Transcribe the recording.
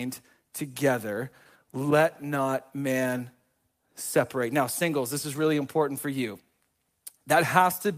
together, let not man separate. Now, singles, this is really important for you. That has to